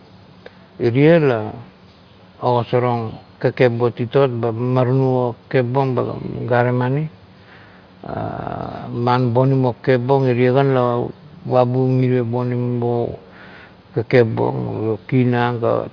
irie la ogosarong leakep buang titot ba mamarana gare moni, man benin o kakep buang irie kan la vaba urie bonim bo kakep beiong, uro kina ga